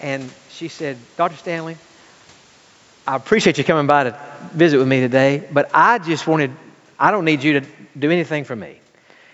and she said, Dr. Stanley, I appreciate you coming by to visit with me today, but I just wanted, I don't need you to do anything for me.